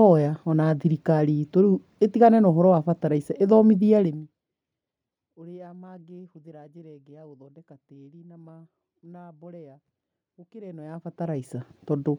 hoya ona thirikari itũ rĩu ĩtigane na ũhoro wa bataraitha, ĩthomithie arĩmi ũrĩa mangĩhũthĩra njĩra ĩngĩ ya gũthondeka tĩri na mbolea gũkĩra ĩno ya bataraitha, tondũ